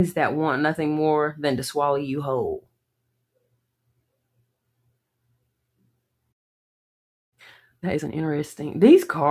that want nothing more than to swallow you whole. That is an interesting. These cards